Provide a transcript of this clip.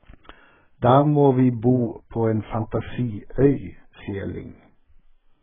Da må vi bo på en fantasi- øy , sier Ling.